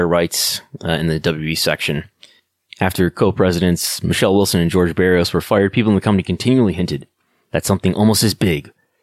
writes uh, in the WB section. After co presidents Michelle Wilson and George Barrios were fired, people in the company continually hinted that something almost as big